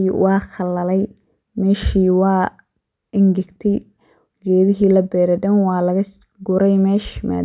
wa qalaley meshi wey angagtay gedihi labere oo dan walaguray mesha